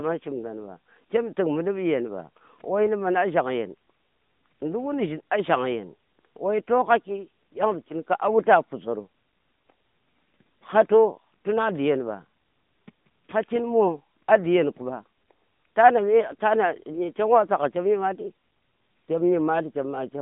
chema shim dan mba wai nu mana gjang yen nduk ni zhin a gjang yen wai to haki yan za a wuta puzzoro hato tuna dlu yen ba hachin moo a dli yen ku mba tana me chem wa sagha chem nyimalti, chem nyimalti chema chem